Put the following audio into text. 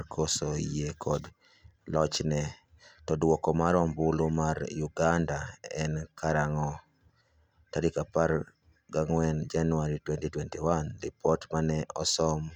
koso yie kod lochne? To duoko mar ombulu mar uganda en karang'o?14 Januari 2021Lipot mane osom